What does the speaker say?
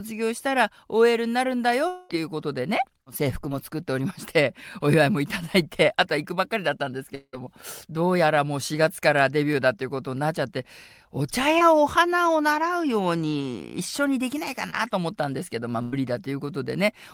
卒業したら OL になるんだよていうことでね制服も作っておりまして お祝いもいただいて あとは行くばっかりだったんですけどもどうやらもう4月からデビューだっていうことになっちゃってお茶やお花を習うように一緒にできないかなと思ったんですけどまあ無理だということでね